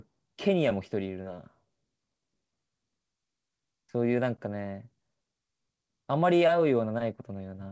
ケニアも一人いるな。そういうなんかね、あまり会うようなないことのような、